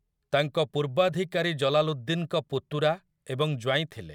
ତାଙ୍କ ପୂର୍ବାଧିକାରୀ ଜଲାଲୁଦ୍ଦିନ୍‌ଙ୍କ ପୁତୁରା ଏବଂ ଜ୍ୱାଇଁ ଥିଲେ ।